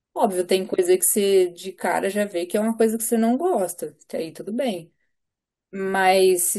Óbvio, tem coisa que você de cara já vê que é uma coisa que você não gosta. Até aí tudo bem. Mas se